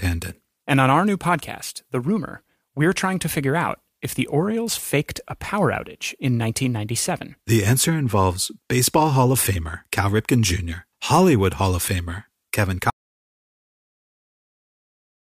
Montandon. And on our new podcast, The Rumor, we're trying to figure out if the Orioles faked a power outage in 1997. The answer involves Baseball Hall of Famer Cal Ripken Jr., Hollywood Hall of Famer Kevin goes